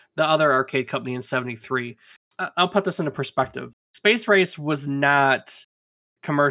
the other arcade company in '73. I'll put this into perspective. Space Race was not commercially